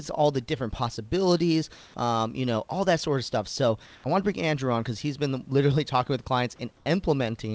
all the different possibilities um, you know all that sort of stuff so i want to bring andrew on because he's been literally talking with clients and implementing